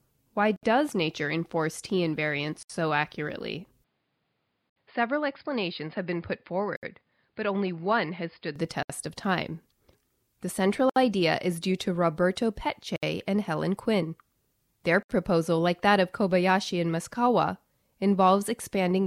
why does nature enforce T invariance so accurately? Several explanations have been put forward but only one has stood the test of time. The central idea is due to Roberto Peccei and Helen Quinn. Their proposal, like that of Kobayashi and Maskawa, involves expanding